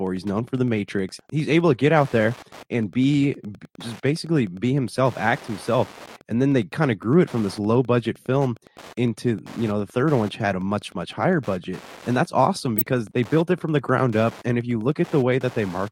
for. He's known for the Matrix. He's able to get out there and be just basically be himself, act himself. And then they kind of grew it from this low budget film into, you know, the third one, which had a much, much higher budget. And that's awesome because they built it from the ground up. And if you look at the way that they market